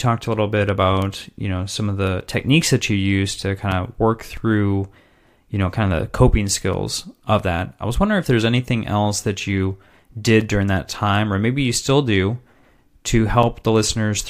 talked a little bit about you know some of the techniques that you use to kind of work through you know kind of the coping skills of that i was wondering if there's anything else that you did during that time or maybe you still do to help the listeners